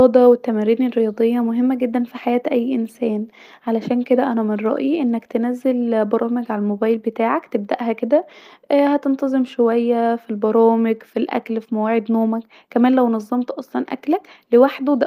والتمارين الرياضية مهمه جدا في حياه اي انسان علشان كدا انا من رأي انك تنزل برامج علي الموبايل بتاعك ااا هتنتنظم شويه في البرامج في الاكل وفي مواعيد نومك وكمان لو نظمت اصلا اكلك لوحده ده